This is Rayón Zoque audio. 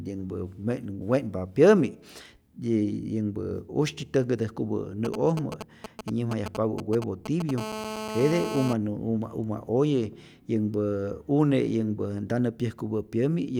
yanhpa we' we'npa pyämi', yy yänhpä usyti tänhkätäjkupä nä'ojmä, nyäjmayajpapä huevo tibio, jete umanä uma uma oye, yänhpää une' yanhpä nta nä pyäjkupä' pyämi'